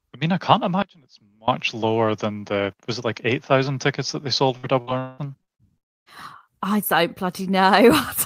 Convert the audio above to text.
I mean, I can't imagine much lower than the was it like eight thousand tickets that they sold for Double or Nothing. I don't bloody know. I